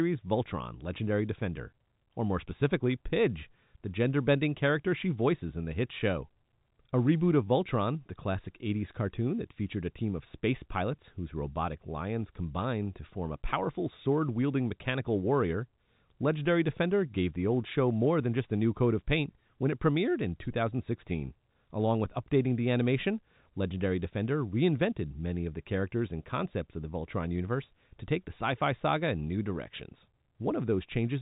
series Voltron, Legendary Defender, or more specifically, Pidge, the gender bending character she voices in the hit show. A reboot of Voltron, the classic 80s cartoon that featured a team of space pilots whose robotic lions combined to form a powerful sword wielding mechanical warrior, Legendary Defender gave the old show more than just a new coat of paint when it premiered in 2016. Along with updating the animation, Legendary Defender reinvented many of the characters and concepts of the Voltron universe to take the sci fi saga in new directions. One of those changes